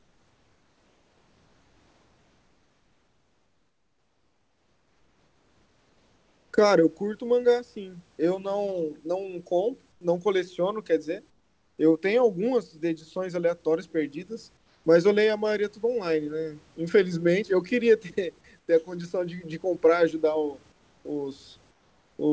cara, eu curto mangá sim. Eu não não compro, não coleciono, quer dizer, eu tenho algumas de edições aleatórias perdidas, mas eu leio a maioria tudo online, né? Infelizmente, eu queria ter, ter a condição de, de comprar, ajudar o- os,